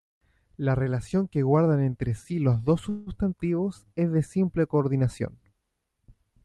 La relación que guardan entre sí los dos sustantivos es de simple coordinación.